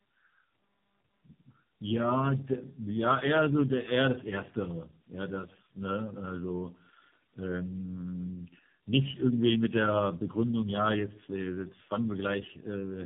Ja, de, ja, eher so der, eher das Erstere. Eher das, ne? Also ähm, nicht irgendwie mit der Begründung, ja, jetzt, äh, jetzt fangen wir gleich äh,